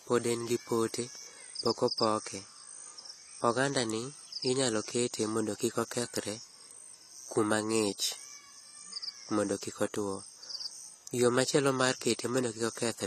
pod en gi pok opoke. oganda ni inya kete mondo kik okethre kuma ngich mondo kik otuo. Yoo machielo mar kete mondo kik okethre